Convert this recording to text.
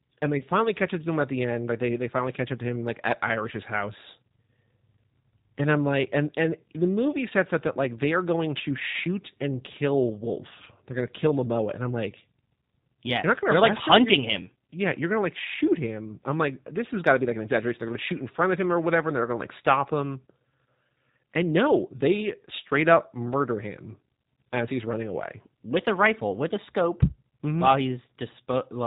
And they finally catch up to him at the end. Like they they finally catch up to him like at Irish's house. And I'm like, and and the movie sets up that like they are going to shoot and kill Wolf. They're gonna kill Momoa, and I'm like, yes, they're like hunting him yeah, you're gonna like shoot him. I'm like, this has got to be like an exaggeration. They're gonna shoot in front of him or whatever, and they're gonna like stop him. And no, they straight up murder him as he's running away with a rifle, with a scope, mm-hmm. while he's dispo- while